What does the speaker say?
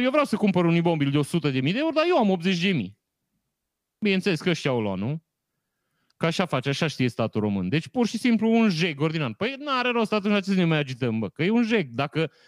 eu vreau să cumpăr un imobil de 100.000 de euro, dar eu am 80.000. Bineînțeles că ăștia au luat, nu? Că așa face, așa știe statul român. Deci pur și simplu un jeg ordinar. Păi nu are rost atunci ce ne mai agităm, bă, că e un jeg. Dacă